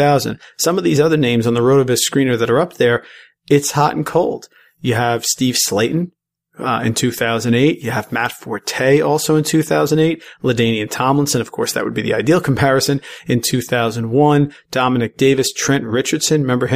2000. Some of these other names on the RotoViz screener that are up there, it's hot and cold. You have Steve Slaton uh, in 2008. You have Matt Forte also in 2008. LaDainian Tomlinson, of course, that would be the ideal comparison in 2001. Domanick Davis, Trent Richardson. Remember